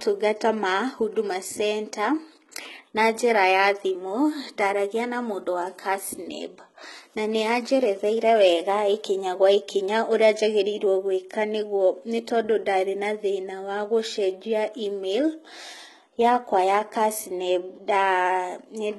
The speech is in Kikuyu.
motungata ma Huduma Centre na njĩra ya thimũ, ndaragia na mũndũ wa Kasneb, na nĩ anjeretheire wega ikinya gwa ikinya ũrĩa njagĩrĩirwo gwĩka nĩguo nĩ tondũ ndarĩ na thĩna wa gũcenjia email yakwa ya Kasneb nda nĩ